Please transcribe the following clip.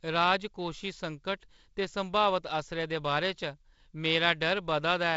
राजकोशी संकट दे संभावत असरै दे बारे च मेरा डर बधा दा